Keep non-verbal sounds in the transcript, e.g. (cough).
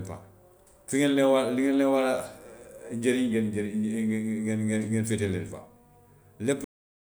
fa, fi ngeen leen war a, li ngeen war a (hesitation) njëriñ ngeen jëri- ñu (hesitation) ngeen ngeen féete leen fa, lépp